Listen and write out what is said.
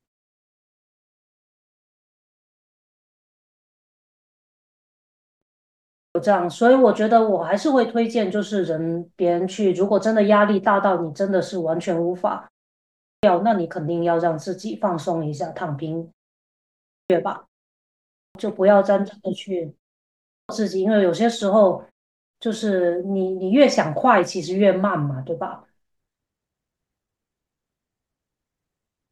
这样，所以我觉得我还是会推荐，就是人别人去，如果真的压力大到你真的是完全无法掉，那你肯定要让自己放松一下，躺平一月吧，至就不要真正的去自己，因为有些时候就是你你越想快，其实越慢嘛，对吧？